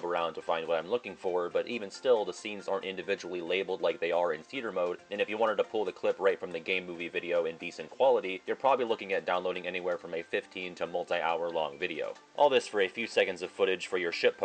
around to find what I'm looking for, but even still, the scenes aren't individually labeled like they are in theater mode, and if you wanted to pull the clip right from the game movie video in decent quality, you're probably looking at downloading anywhere from a 15 to multi-hour long video. All this for a few seconds of footage for your shitpost